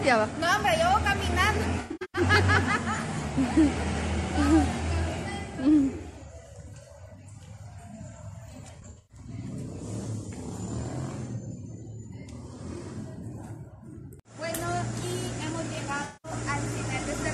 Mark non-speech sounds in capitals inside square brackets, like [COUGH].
va. No, hombre, yo voy caminando. [LAUGHS] Bueno, y hemos llegado al final de este